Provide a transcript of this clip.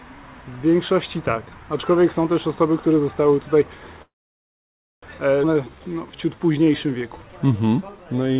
W większości tak. Aczkolwiek są też osoby, które zostały tutaj e, no, w ciut późniejszym wieku. Mhm. No i